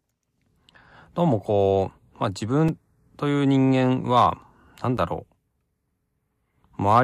どうもこう、まあ、自分という人間はなんだろう、周